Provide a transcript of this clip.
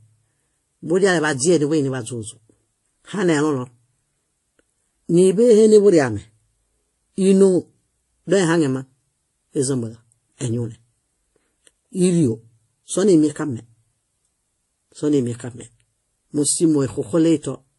Budiale baźiee niḃuini baźuźũ, hanielolon. Níḃehe niḃuriame, ínoo doehaŋemaŋ, ézumbala, eñuune. Írio sóo nimieŋ kamel, sóo nimieŋ kamel. Mósimo éxoxole einto.